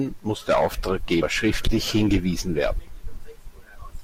muss der Auftraggeber schriftlich hingewiesen werden.